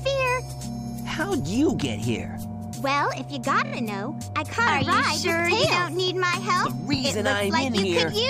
fear. How'd you get here? Well, if you gotta know, I caught Are a ride you sure you don't need my help? The reason I'm like in here